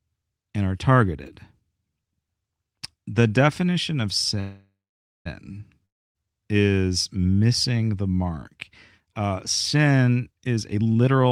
and are targeted. The definition of sin is missing the mark. Uh, sin is a literal